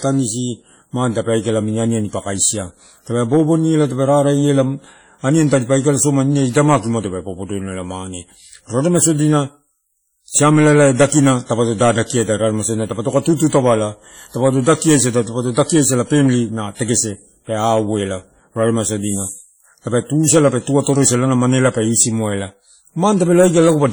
tanisi mane tape aikala namini aniani pa kaisi, tape boboni ela tape raraiela, aniani tape aikala soma ine ma ida maki ida mane peke popodoino ela, rarema sodina siamela dakina tape dadakia ela. Patoko tutu tavala, dapato dakiai sada pamili ena mane tegese pe auela raremai sodina, tape tuisala ena mane pa lusimu a, ela, mane tape lo aikala lago pa